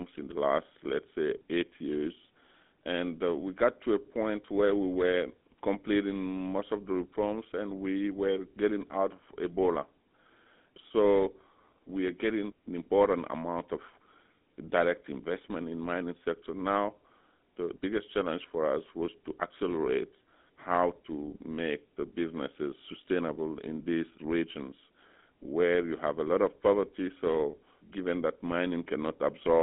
in the last, let's say, eight years, and uh, we got to a point where we were completing most of the reforms and we were getting out of Ebola. So we are getting an important amount of direct investment in mining sector. Now, the biggest challenge for us was to accelerate how to make the businesses sustainable in these regions where you have a lot of poverty. So, given that mining cannot absorb